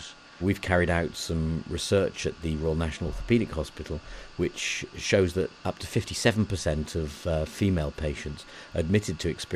We've carried out some research at the Royal National Orthopaedic Hospital, which shows that up to 57% of uh, female patients admitted to